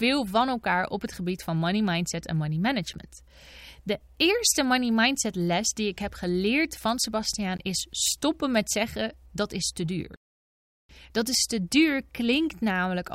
veel van elkaar op het gebied van money mindset en money management. De eerste money mindset les die ik heb geleerd van Sebastiaan is stoppen met zeggen dat is te duur. Dat is te duur klinkt namelijk